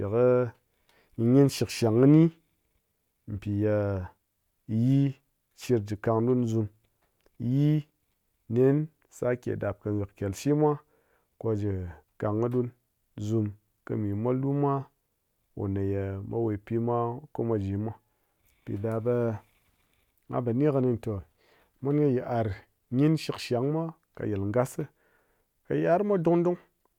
ye gyi gyin shikshang gyi pi ye yii chir ji kang ɗun zum, yii nen sake ɗap kɨ hik kyal shi mwa ko ji kang kɨ ɗun zum kɨ mi mwal ɗu mwa ko me ye mwa we pi mwa ko mwa ji mwa. Pi ɗa ɓe ngha po i kini te mun kɨ yit'ar gyin shikshang mwa kɨ yil ngas si, ɓe yit'ar mwa dung dung.